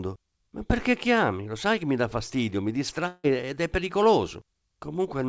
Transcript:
Ma perché chiami? Lo sai che mi dà fastidio, mi distrae ed è pericoloso. Comunque